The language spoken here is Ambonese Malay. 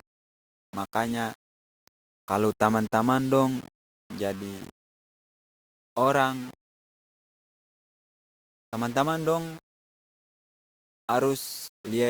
maka nya kalo tamang-tamang dong jadi orang, tamang-tamang dong harus lia